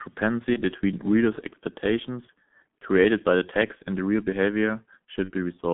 discrepancy between reader’s expectations created by the text and the real behaviour should be